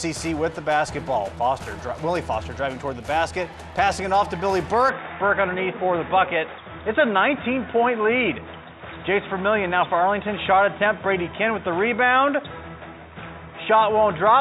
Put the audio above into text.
LCC with the basketball. Foster, Willie Foster driving toward the basket, passing it off to Billy Burke. Burke underneath for the bucket. It's a 19 point lead. Jace Vermillion now for Arlington. Shot attempt, Brady Kinn with the rebound. Shot won't drop,